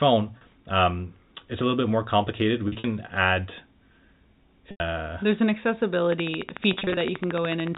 phone, um, it's a little bit more complicated. We can add uh, There's an accessibility feature that you can go in and